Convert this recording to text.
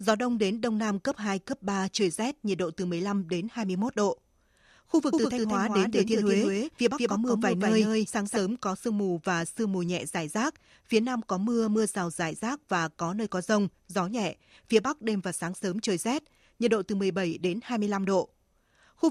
gió đông đến Đông Nam cấp 2, cấp 3, trời rét, nhiệt độ từ 15 đến 21 độ. Khu vực từ Thanh Hóa đến Thừa Thiên Huế, phía Bắc có mưa vài nơi, sáng sớm có sương mù và sương mù nhẹ rải rác, phía Nam có mưa, mưa rào rải rác và có nơi có rông, gió nhẹ, phía Bắc đêm và sáng sớm trời rét, nhiệt độ từ 17 đến 25 độ. Khu